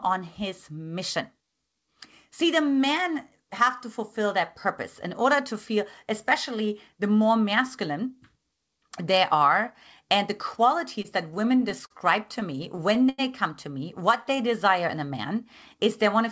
on his mission. See, the men have to fulfill their purpose in order to feel, especially the more masculine they are and the qualities that women describe to me when they come to me, what they desire in a man is they want to